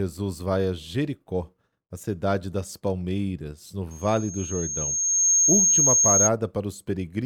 Jesus vai a Jericó, a cidade das palmeiras, no Vale do Jordão, última parada para os